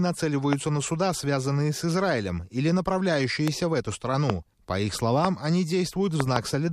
нацеливаются на суда, связанные с Израилем или направляющиеся в эту страну. По их словам, они действуют в знак